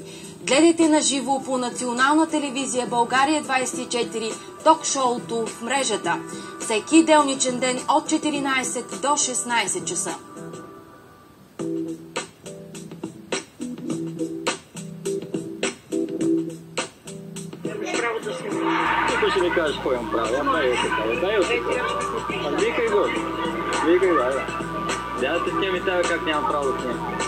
Гледайте на живо по национална телевизия България 24 ток-шоуто в мрежата. Всеки делничен ден от 14 до 16 часа. Правото ще ми кажеш какво имам право. Дай, дай, дай, дай, дай, дай, Я эту тему и так как не отправил с